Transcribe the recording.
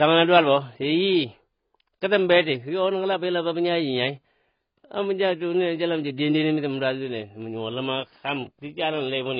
tangəna dwalbo sə yiyi kətəm beti nə you nəngɔ la nən yila banən nyaji nyai, namu jala junile a yilam jə denden ni misɔ mɔ dwal jəlle mə nyuwa mɔ a bum a lema kam jəjalənne wuni